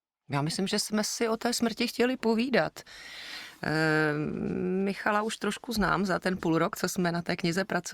Já myslím, že jsme si o té smrti chtěli povídat. E, Michala už trošku znám za ten půl rok, co jsme na té knize